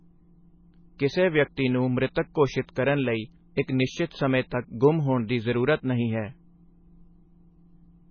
ਕਿਸੇ ਵਿਅਕਤੀ ਨੂੰ ਮ੍ਰਿਤਕ ਘੋਸ਼ਿਤ ਕਰਨ ਲਈ ਇੱਕ ਨਿਸ਼ਚਿਤ ਸਮੇਂ ਤੱਕ ਗੁੰਮ ਹੋਣ ਦੀ ਜ਼ਰੂਰਤ ਨਹੀਂ ਹੈ।